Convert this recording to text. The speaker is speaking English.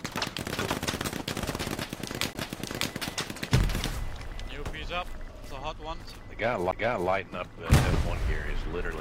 up. It's hot one. The guy lighting up the F1 here is literally